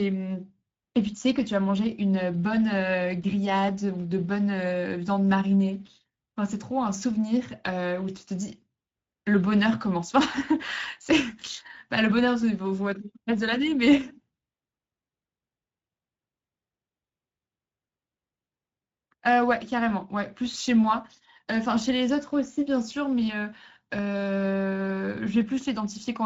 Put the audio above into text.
Et puis tu sais que tu vas manger une bonne euh, grillade ou de bonnes euh, viandes marinées. Enfin, c'est trop un souvenir euh, où tu te dis le bonheur commence. Enfin, c'est bah, le bonheur, il faut, faut être le reste de l'année, mais euh, ouais, carrément, ouais, plus chez moi. Euh, Enfin, chez les autres aussi, bien sûr, mais euh, euh, je vais plus l'identifier quand